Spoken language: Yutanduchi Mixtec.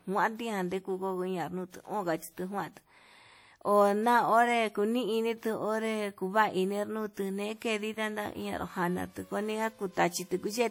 njuandia ndikokoña onka xhitu kuantu ho na onre kuni initu, onre kuvar ini nutune'e kendida ña ñenro ján na kuu koniga kuu tachí kuyetu